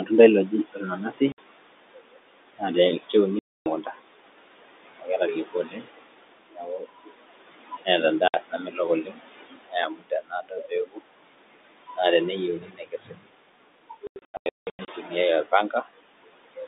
ormatundai loji ornanasi naa keuni temukunta naa keeta irkiku oleng neeku, neeta endaa namelok oleng neya muda naado peeku naa teneyieuni nekesuni naa kepuoi nitumiay orpanga